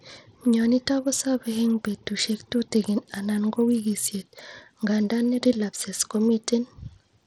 Myonitok kosobe en betusiek tutigin anan ko wikisiet , ngandan relapses komiten